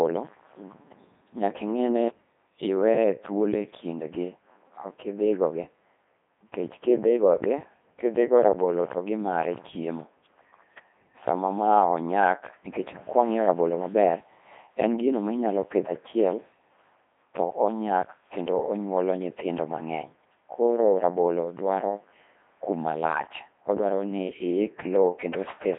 rabolo, nyaka ing'i ni iwe thuolo e kindgi. Ok idhigogi. Nikech kidhigogi, kidhigo rabolo to gimare chiemo. Sama ma onyak, nikech kwang'iyo rabolo maber, en gino minyalo pidho achiel, to onyak kendo onyuolo nyithindo mang'eny. Koro rabolo dwaro kumalach. Odwaro ni iik lowo kendo space